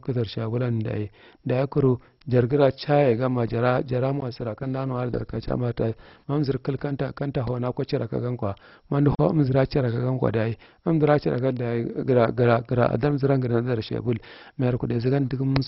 shabulan, daye kur jar ghira chaye gum ma jar ma sira kam da nu kacha, na umzir kul kata hauni ako chiraka gan ko, ma umdi hau ako chiraka gam ko gura adara umziran ga ta nadar shabul, ma jar kudda sigma dagum